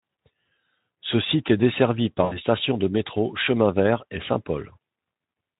Ce site est desservi par stations de métro Chemin Vert et Saint-Paul.